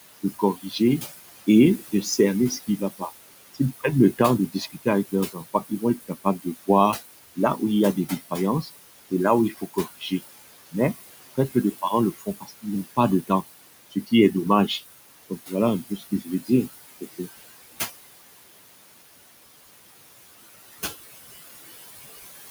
de corriger et de cerner ce qui ne va pas. S'ils prennent le temps de discuter avec leurs enfants, ils vont être capables de voir là où il y a des défaillances et là où il faut corriger. Mais très peu de parents le font parce qu'ils n'ont pas de temps, ce qui est dommage. Donc voilà un peu ce que je vais dire à propos.